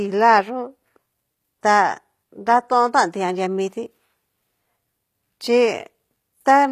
Ti'la yó ta nratontanti anria miti, chi ta